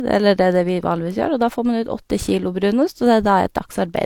Eller det er det vi vanligvis gjør, og da får man ut åtte kilo brunost, og det er da et dagsarbeid.